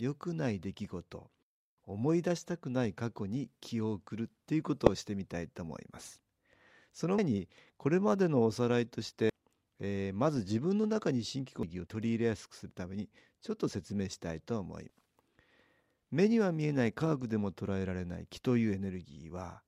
良くない出来事思い出したくない過去に気を送るっていうことをしてみたいと思います。そのにこれまでのおさらいとして、えー、まず自分の中に新機構ルギーを取り入れやすくするためにちょっと説明したいと思い目には見えない科学でも捉えられない気というエネルギーは